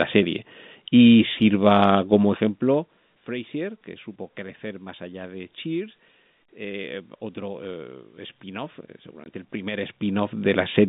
la serie. Y sirva como ejemplo Frasier, que supo crecer más allá de Cheers, eh, otro eh, spin-off, eh, seguramente el primer spin-off de las